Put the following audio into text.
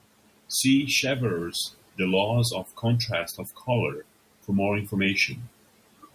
See Chevreul's "The Laws of Contrast of Colour" for more information.